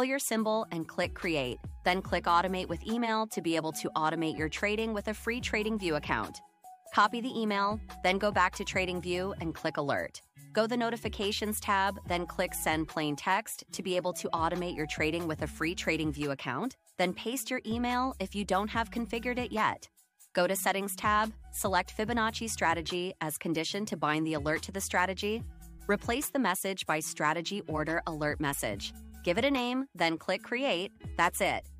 your symbol, and click Create. Then click Automate with Email to be able to automate your trading with a free TradingView account. Copy the email, then go back to TradingView and click Alert. Go the Notifications tab, then click Send Plain Text to be able to automate your trading with a free TradingView account. Then paste your email if you don't have configured it yet. Go to Settings tab, select Fibonacci strategy as condition to bind the alert to the strategy. Replace the message by strategy order alert message. Give it a name, then click Create. That's it.